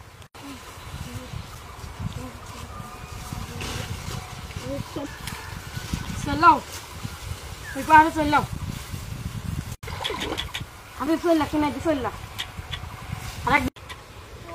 চলো ওই পাহাড়ে চললাম আমি চললাম কিনা চললাম